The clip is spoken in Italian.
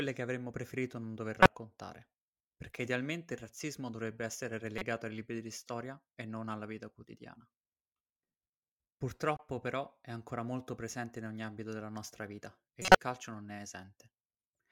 quelle che avremmo preferito non dover raccontare, perché idealmente il razzismo dovrebbe essere relegato ai libri di storia e non alla vita quotidiana. Purtroppo però è ancora molto presente in ogni ambito della nostra vita e il calcio non ne è esente.